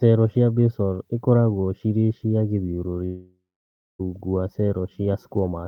Cero cia Basal ikoragwo cirĩ cia gĩthiũrũrĩ rungu rwa cero cia squamous